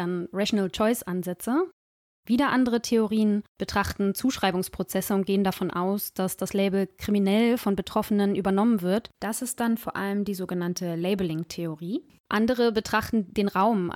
dann Rational Choice-Ansätze. Wieder andere Theorien betrachten Zuschreibungsprozesse und gehen davon aus, dass das Label kriminell von Betroffenen übernommen wird. Das ist dann vor allem die sogenannte Labeling-Theorie. Andere betrachten den Raum,